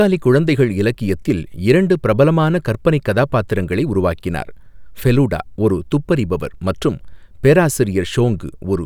குழந்தைகள் இலக்கியத்தில் இரண்டு பிரபலமான கற்பனைக் கதாபாத்திரங்களை உருவாக்கினார், ஃபெலுடா, ஒரு துப்பறிபவர் மற்றும் பேராசிரியர் ஷோங்கு, ஒரு